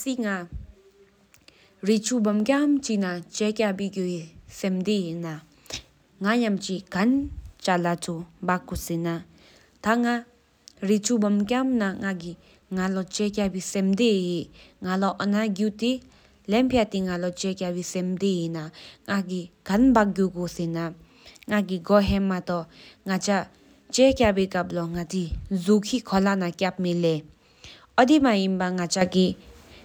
ཀུ་ཤིག་ཉིད་ང་ཤིང་སྟོང་རི་ཡང་ཐང་འགྲམ་འགྲོ་མ་བྲག་ཡང་ཉམས་པོ་འདུ་རན་ཏའི་ཅེས།